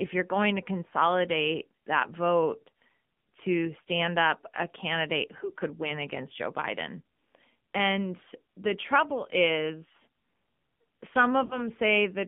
if you're going to consolidate that vote to stand up a candidate who could win against Joe Biden. And the trouble is some of say the